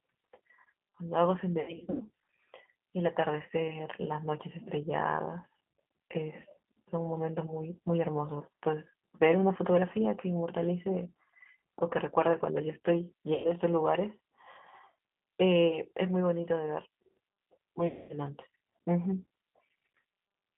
cuando hago senderismo, el atardecer, las noches estrelladas, es, son momentos muy, muy hermosos. Entonces, ver una fotografía que inmortalice o que recuerde cuando yo estoy yendo estos lugares, eh, es muy bonito de ver, muy impresionante.